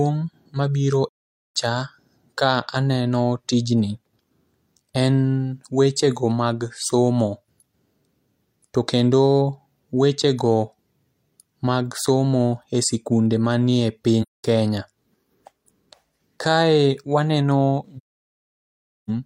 mabiro pacha ka aneno tijni en weche go mag somo .To kendo weche go mag somo e sikunde manie piny kenya. Kae waneno